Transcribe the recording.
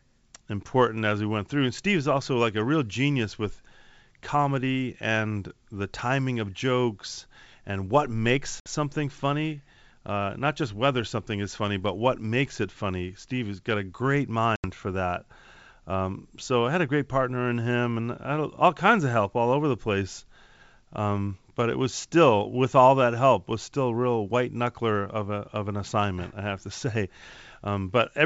important as we went through. And Steve's also like a real genius with comedy and the timing of jokes and what makes something funny. Uh, not just whether something is funny, but what makes it funny. Steve has got a great mind for that. Um, so I had a great partner in him, and I had all kinds of help all over the place. Um, but it was still, with all that help, was still real white knuckler of a of an assignment, I have to say. Um, but every